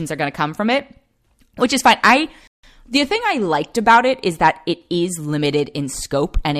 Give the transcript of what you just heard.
are going to come from it, which is fine. I the thing I liked about it is that it is limited in scope and